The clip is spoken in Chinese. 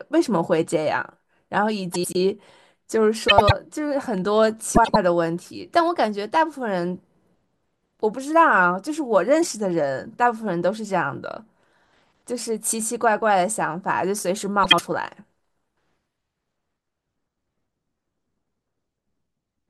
为什么会这样，然后以及就是说，就是很多奇怪的问题，但我感觉大部分人我不知道啊，就是我认识的人，大部分人都是这样的，就是奇奇怪怪的想法就随时冒出来。